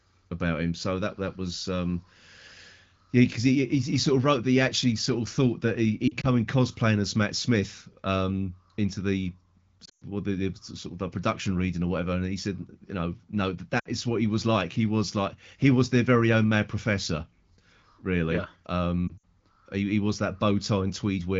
about him. So that that was. Um, yeah, because he, he, he sort of wrote that he actually sort of thought that he he in cosplaying as Matt Smith um, into the sort of the, the, sort of the production reading or whatever, and he said, you know, no, that, that is what he was like. He was like he was their very own mad professor, really. Yeah. Um, he, he, was that bow tie and tweed